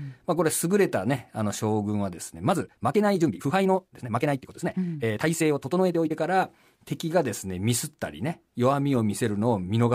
まあこれ優れたね、あの将軍はですね、まず負けない準備、腐敗のですね、負けないっていうことですね。うん、えー、体制を整えておいてから、敵がですね、ミスったりね、弱みを見せるのを見逃